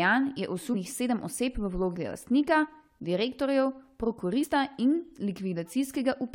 dejanj je osumljenih sedem oseb v vlogi lastnika, direktorjev, prokurista in likvidacijskega